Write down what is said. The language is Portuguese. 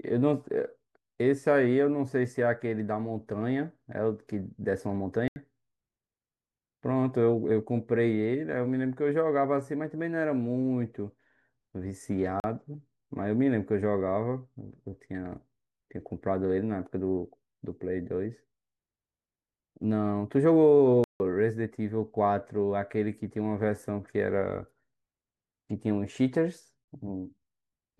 Eu não. Esse aí eu não sei se é aquele da montanha, é o que desce uma montanha. Pronto, eu, eu comprei ele, aí eu me lembro que eu jogava assim, mas também não era muito viciado. Mas eu me lembro que eu jogava, eu tinha, tinha comprado ele na época do, do Play dois Não, tu jogou Resident Evil quatro aquele que tinha uma versão que era, que tinha uns cheaters, um-